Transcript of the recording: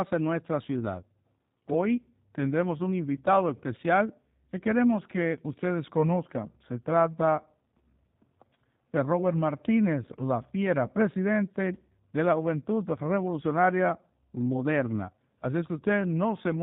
en nuestra ciudad. Hoy tendremos un invitado especial que queremos que ustedes conozcan. Se trata de Robert Martínez, la fiera, presidente de la Juventud Revolucionaria Moderna. Así es que usted no se